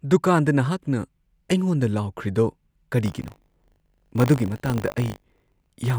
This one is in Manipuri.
ꯗꯨꯀꯥꯟꯗ ꯅꯍꯥꯛꯅ ꯑꯩꯉꯣꯟꯗ ꯂꯥꯎꯈ꯭ꯔꯤꯗꯣ ꯀꯔꯤꯒꯤꯅꯣ, ꯃꯗꯨꯒꯤ ꯃꯇꯥꯡꯗ ꯑꯩ ꯌꯥꯝꯅ